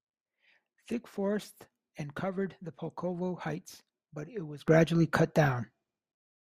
Thick forest and covered the Pulkovo heights, but it was gradually cut down.